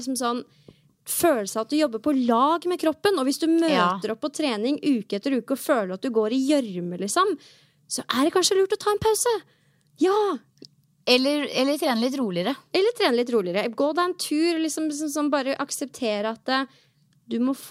liksom sånn følelse av at du jobber på lag med kroppen. Og hvis du møter ja. opp på trening uke etter uke og føler at du går i gjørme, liksom, så er det kanskje lurt å ta en pause. Ja! Eller, eller trene litt roligere. Eller trene litt roligere. Gå deg en tur. Liksom, liksom, sånn, bare akseptere at det, eh, du, må